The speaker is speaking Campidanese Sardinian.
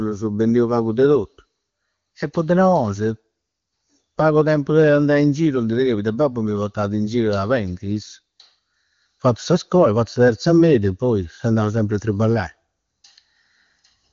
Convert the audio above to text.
bendiu pagu de tottu. Tempu de nosu, pagu tempu de andai in giru teneu poitta babbu mi pottada in giru a bendi, issu. Fattu sa scolla, fatta sa terza media e poi, seu andau sempri a tribballa.